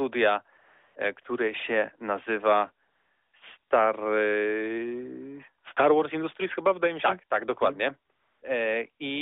studia, e, który się nazywa Star Star Wars Industries chyba, wydaje mi się. Tak, tak, mhm. dokładnie. I